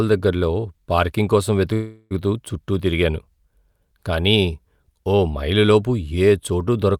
దగ్గర్లో పార్కింగ్ కోసం వెతుకుతూ చుట్టూ తిరిగాను, కానీ ఓ మైలు లోపు ఏ చోటూ